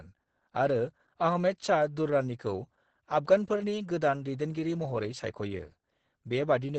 आरो आहमेद शाह दुर्रानीखौ आफगानफोरनि गोदान दैदेनगिरि महरै सायख'यो, बेबादिनो